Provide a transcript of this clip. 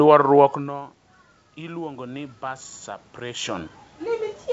Luoruok no iluongo ni burst suppression